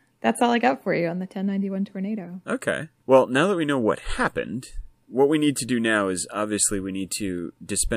that's all I got for you on the 1091 tornado. Okay. Well, now that we know what happened, what we need to do now is obviously we need to dispense